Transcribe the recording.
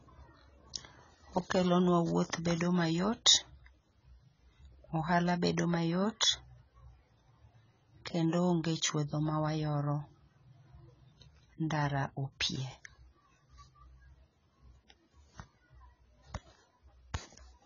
Okelonwa wuoth bedo ma yot, ohala bedo ma yot kendo onge chuodho ma yoro ndara o pie.